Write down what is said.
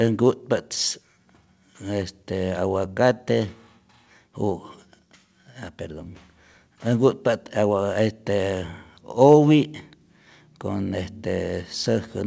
äj nku'tpa't este aguacate ju ah perdon, ät nku'tpa't agua este owi' con este